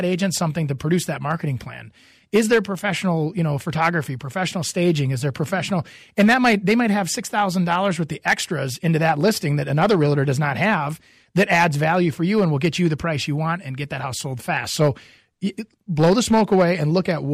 agent something to produce that marketing plan? Is there professional, you know, photography, professional staging? Is there professional? And that might they might have six thousand dollars worth of extras into that listing that another realtor does not have that adds value for you and will get you the price you want and get that house sold fast. So blow the smoke away and look at what